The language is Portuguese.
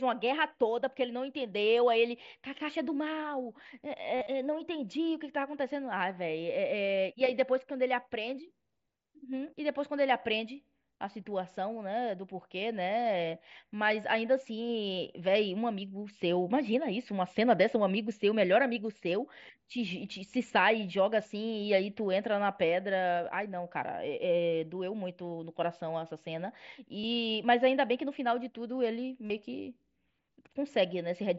uma guerra toda porque ele não entendeu. Aí ele, Kakashi é do mal, eh, eh, eh, não entendi o que que tá acontecendo. Ai, velho. e aí depois quando ele aprende Uhum. E depois, quando ele aprende a situação, né, do porquê, né? Mas ainda assim, véi, um amigo seu, imagina isso, uma cena dessa, um amigo seu, melhor amigo seu, te, j- te- se sai e joga assim, e aí tu entra na pedra. Ai, não, cara, é- é, doeu muito no coração essa cena. E, mas ainda bem que no final de tudo ele meio que consegue, né, se